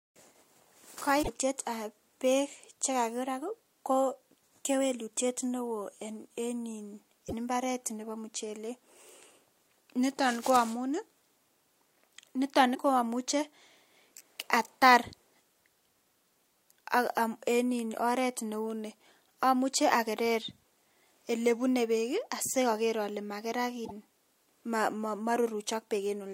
Koimutietab beek chekakerak ko kewelutiet neo mbaret nepo muchelek niton koamun niton koamuche atar en oret neu ni amuche akerer elebunei beek asiaker ale makerak moiruruchok beek en